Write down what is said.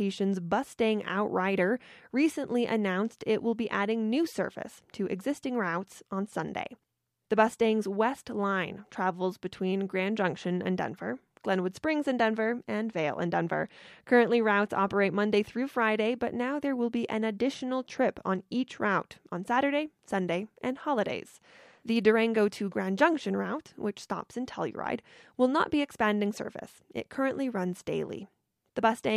Bustang Outrider recently announced it will be adding new service to existing routes on Sunday. The Bustang's West Line travels between Grand Junction and Denver, Glenwood Springs in Denver, and Vail in Denver. Currently, routes operate Monday through Friday, but now there will be an additional trip on each route on Saturday, Sunday, and holidays. The Durango to Grand Junction route, which stops in Telluride, will not be expanding service. It currently runs daily. The Bustang